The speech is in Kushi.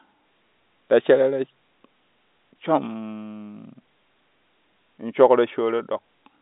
ta sherero shomm in shokro shoro dok